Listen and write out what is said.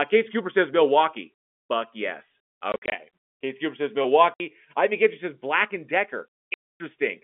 Case Cooper says Milwaukee. Fuck yes. Okay. Case Cooper says Milwaukee. Ivy Gitcher says Black and Decker. Interesting.